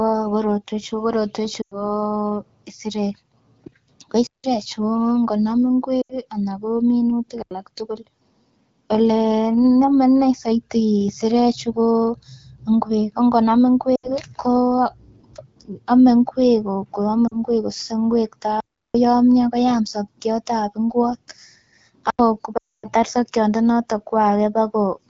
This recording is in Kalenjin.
korotwechu, korotwechu isirek ko isirek chu ngonam ngwek ih anan ko minutik alak tugul elenome inei soiti isirek chu ko ngwek ko ngonam ngwek ih ko ome ngwek ko ome ngwek kosuse ngwek tai koyomyo koyam sokiot ab ngwot ak katar sokiondonoton kwo age